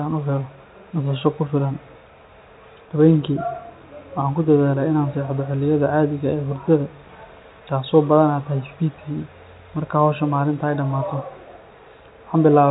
aan u helo nasasho ku filan. Habeenkii, waxaan ku dadaalaa inaan seexdo xilliyada caadiga ah ee hurdada, taas oo badanaa tahay fiidkii marka hawsha maalinta ay dhammaato. Waxaan bilaabaa